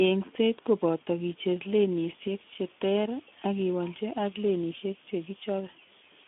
Eng'seet koboto kicher lenisiek chetere ak kewalchi ak lenisiek chekichobe